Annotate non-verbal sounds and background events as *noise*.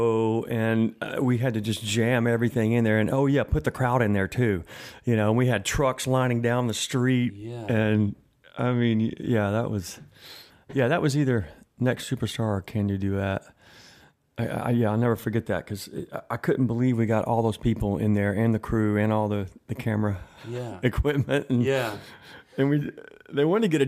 and uh, we had to just jam everything in there and oh yeah put the crowd in there too you know we had trucks lining down the street yeah. and i mean yeah that was yeah that was either next superstar or can you do that I, I, yeah i'll never forget that because i couldn't believe we got all those people in there and the crew and all the, the camera yeah. *laughs* equipment and yeah and we they wanted to get a